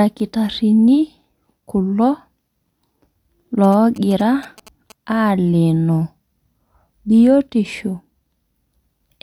Ildakitarini kulo loogira aleno biotisho